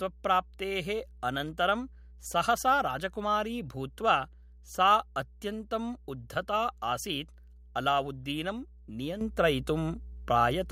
राजत्वप्राप्तेः अनन्तरं सहसा राजकुमारी भूत्वा, सा अत्यन्तम् उद्धता आसीत्, अलावुद्दीनं नियन्त्रयितुं प्रायतत।